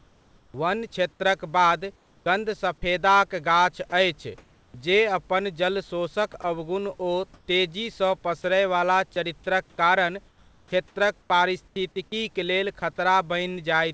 वन क्षेत्रक बाद गन्धसफेदाक गाछ अछि जे अपन जलशोषक अवगुण ओ तेजीसँ पसरयवला चरित्रक कारण क्षेत्रक पारिस्थितिकीक लेल खतरा बनि जाइत